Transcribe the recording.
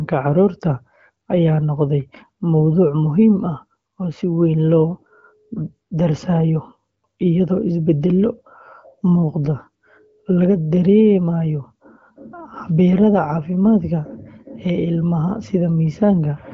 carruurta ayaa noqday mowduuc muhiim ah oo si weyn loo darsayo, iyadoo isbeddello muuqda laga dareemayo cabbirrada caafimaad ee ilmaha sida miisaanka,